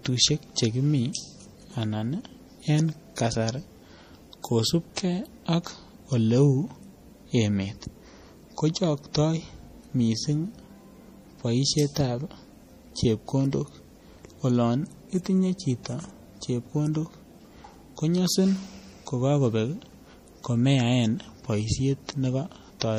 betushek chekimi anan en kasari kosibgee ak oleu emet kochokto missing boshetab chepkondok. Olon itinye chito chepkondok konyosin kokokobeb kemeyaen boishet nekotoretin,